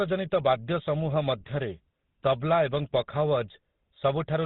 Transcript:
ଆଘାତଜନିତ ବାଦ୍ୟସମୂହ ମଧ୍ୟରେ ତବ୍ଲା ଏବଂ ପଖାୱଜ୍ ସବୁଠାରୁ